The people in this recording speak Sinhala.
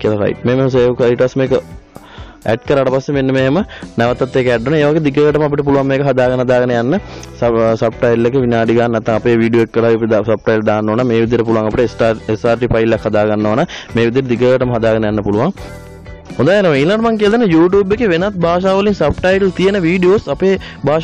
කියලා රයිට් මෙම සයෝක අයිටස් මේක ඇට් කරට පස්ස මෙන්න මෙම නැවතත් එක ඇඩන යෝක දිගටම අපට පුළුවන් මේ හදාගන දාගෙන යන්න සප්ටයිල්ලක විනාඩිගන්න අත අපේ විඩියක් කලා විද සප්ටයිල් දාන්න ඕන මේ විදිර පුළුවන් අපට ස්ටාර් ස්ටාර්ටි පයිල්ලක් හදාගන්න ඕන මේ විදිර දිගටම හදාගෙන යන්න පුළුවන් හොඳන ඊලන්මන් කියන YouTube එක වෙනත් භාෂාවලින් සබ්ටයිටල් තියෙන වීඩියෝස් අපේ